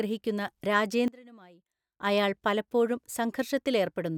ആഗ്രഹിക്കുന്ന രാജേന്ദ്രനുമായി അയാൾ പലപ്പോഴും സംഘര്‍ഷത്തിലേര്‍പ്പെടുന്നു.